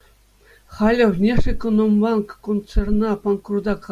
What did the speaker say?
Халӗ «Внешэкономбанк» концерна панкрута